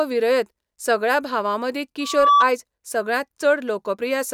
दुबावविरयत, सगळ्या भावांमदीं किशोर आयज सगळ्यांत चड लोकप्रिय आसा.